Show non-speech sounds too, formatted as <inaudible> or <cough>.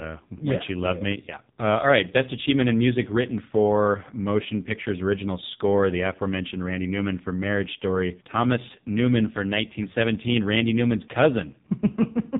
when yeah, she loved yeah. me. Yeah. Uh, all right. Best achievement in music written for motion pictures original score. The aforementioned Randy Newman for Marriage Story. Thomas Newman for 1917. Randy Newman's cousin. <laughs>